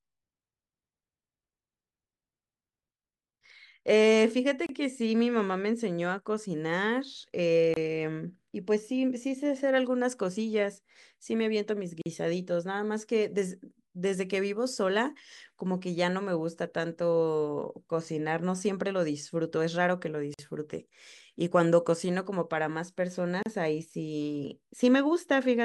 Eh, fíjate que sí, mi mamá me enseñó a cocinar em, y pues sí, sí sé hacer algunas cosillas, sí me aviento mis guisaditos, nada más que des- desde que vivo sola, como que ya no me gusta tanto cocinar, no siempre lo disfruto, es raro que lo disfrute. Y cuando cocino como para más personas, ahí sí, sí me gusta,